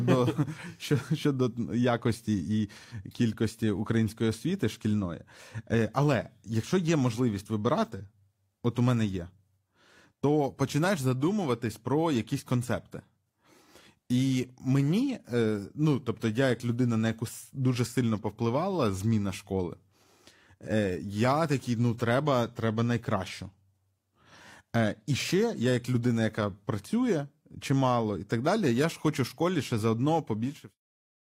щодо, щодо якості і кількості української освіти шкільної. Е, але якщо є можливість вибирати, от у мене є, то починаєш задумуватись про якісь концепти. І мені, е, ну тобто, я як людина, на яку дуже сильно повпливала зміна школи, е, я такий, ну, треба, треба найкращу. І ще я, як людина, яка працює, чимало і так далі. Я ж хочу в школі ще заодно побільше всього делегувати.